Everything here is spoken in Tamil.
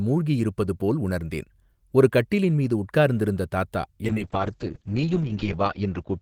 மூழ்கி இருப்பது போல் உணர்ந்தேன் ஒரு கட்டிலின் மீது உட்கார்ந்திருந்த தாத்தா என்னைப் பார்த்து நீயும் இங்கே வா என்று